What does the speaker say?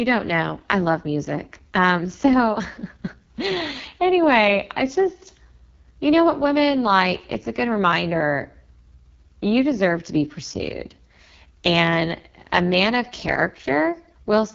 don't know, I love music. Um, so anyway, it's just, you know what, women, like, it's a good reminder you deserve to be pursued. And a man of character will